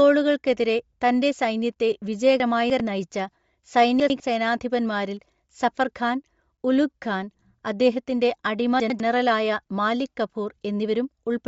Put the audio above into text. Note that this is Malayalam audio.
മംഗോളുകൾക്കെതിരെ തന്റെ സൈന്യത്തെ വിജയകരമായി നയിച്ച സൈനിക സേനാധിപന്മാരിൽ സഫർ ഖാൻ, ഉലുഗ് ഖാൻ, അദ്ദേഹത്തിന്റെ അടിമ ജനറലായ മാലിക് കഫൂർ എന്നിവരും